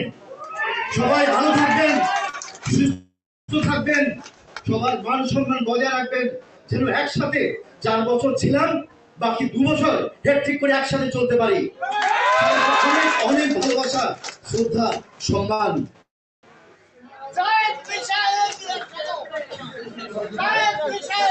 সবাই ভালো থাকবেন সুস্থ থাকবেন সবার মান সম্মান বজায় রাখবেন যেন একসাথে চার বছর ছিলাম বাকি দু বছর হেড ঠিক করে একসাথে চলতে পারি অনেক অনেক ভালোবাসা শ্রদ্ধা সম্মান